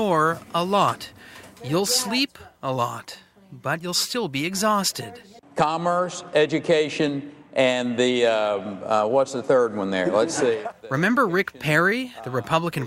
snore a lot. You'll sleep a lot, but you'll still be exhausted commerce, education, and the um, uh, what's the third one there? Let's see. Remember Rick Perry, the Republican